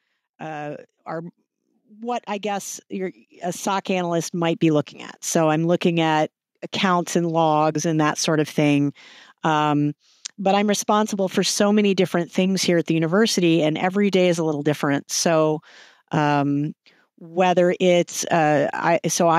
uh, are what I guess your a SOC analyst might be looking at. So I'm looking at accounts and logs and that sort of thing. Um, but I'm responsible for so many different things here at the university, and every day is a little different. So um, whether it's uh, I, so